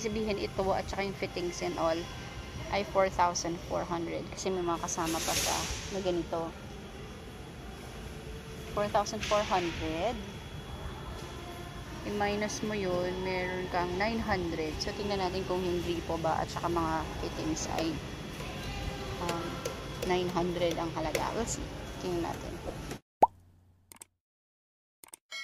sabihin ito at saka yung fittings and all ay 4,400. Kasi may mga kasama pa sa na ganito. 4,400 i-minus mo yun, meron kang 900. So, tingnan natin kung yung gripo ba at saka mga fittings ay um, 900 ang halaga. We'll see. Tingnan natin.